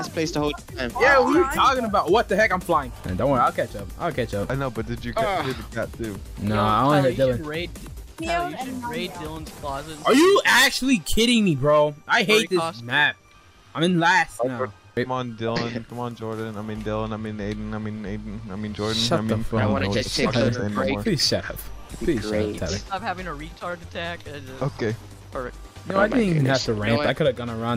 place the whole time. Yeah, we you oh, talking about what the heck I'm flying. And don't worry, I'll catch up. I'll catch up. I know, but did you catch uh, did you cat too? No, I only hit Dylan. Raid me You should raid Dylan's closet. Are you actually kidding me, bro? I hate this costume. map. I'm in last now. Come on, Dylan. Come on, Jordan. I mean, Dylan. I mean, Aiden. I mean, Aiden. I mean, Jordan. Shut I mean, the fuck I want to get sick of break. Please shut up. Please shut up, Stop having a retard attack. Okay. Perfect. No, oh I didn't even have to ramp. You know I could have gone around